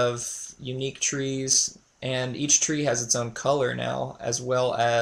have unique trees, and each tree has its own color now, as well